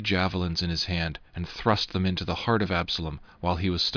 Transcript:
javelins in his hand, and thrust them into the heart of Absalom, while he was still